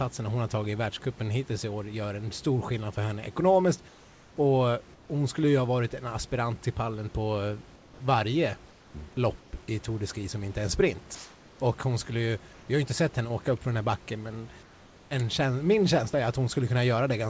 pallplatserna hon har tagit i världskuppen hittills i år gör en stor skillnad för henne ekonomiskt och hon skulle ju ha varit en aspirant till pallen på varje mm. lopp i Tour de Ski som inte är en sprint och hon skulle ju vi har ju inte sett henne åka upp för den här backen men en käns min känsla är att hon skulle kunna göra det